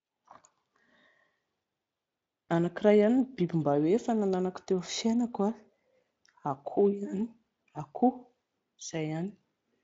Anankiray ihany ny biby mba hoe efa nananako teo amin'ny fiainako, akoho ihany, akoho